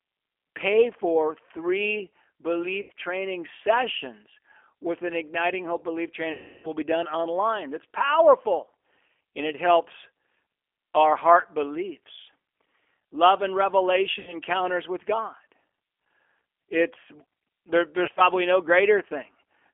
pay for 3 belief training sessions with an Igniting Hope Belief Trainer be done online. That's powerful and it helps our heart beliefs. Love and revelation encounters with God. It's there, there's probably no greater thing